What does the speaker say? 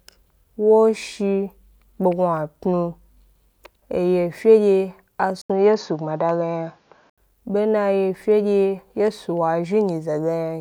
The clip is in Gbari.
woshi kpe gnuatnu wo yi efe ndye a snu yesu gbmada ge yna, bena fedye hna wo yi fedye yesu wa zhi nyize ge yna n,